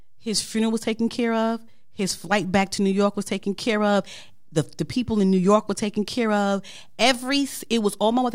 his funeral was taken care of. His flight back to New York was taken care of. The, the people in New York were taken care of. Every it was all my mother